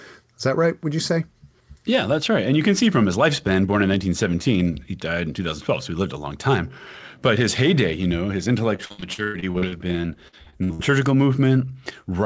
Is that right? Would you say? Yeah, that's right. And you can see from his lifespan, born in 1917, he died in 2012, so he lived a long time. But his heyday, you know, his intellectual maturity would have been in the liturgical movement right